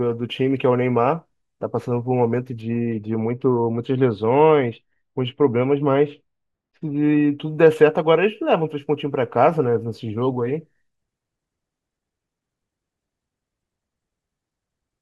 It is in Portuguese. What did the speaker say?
do, do time, que é o Neymar. Tá passando por um momento de, de muito, muitas lesões, muitos problemas, mas se tudo der certo, agora eles levam três pontinhos para casa, né, nesse jogo aí.